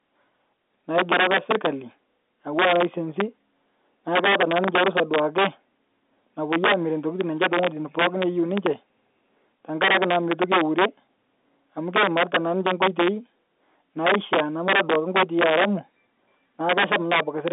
naig'erokaa sirkalii atuwa laisensii naa keata naa ninshee rusaa duakee napoyie amirie ntokitin enshee tong'ojitin neyeu ninshee tankarakee meitokii eurie amu keimaritaa naa ninshe nkoitei naishia namaraa duake nkoitei earamuu naa kesham naa abakii